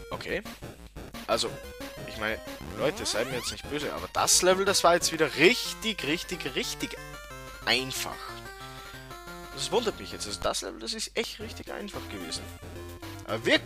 Okay. Also, meine, Leute, seid mir jetzt nicht böse, aber das Level, das war jetzt wieder richtig, richtig, richtig einfach. Das wundert mich jetzt. Also das Level, das ist echt richtig einfach gewesen. Aber